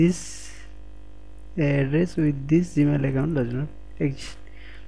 this address eh, with this gmail account does not exist